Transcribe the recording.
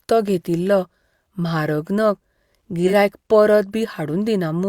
घेतिल्लो म्हारग नग गिरायक परतबी हाडून दिना